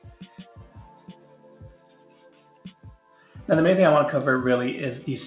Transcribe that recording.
Now the main thing I wanna cover really is the